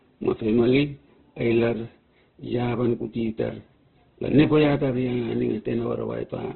ma family ailar, ia van kuti tar lane paia tar ia aninga tena varavai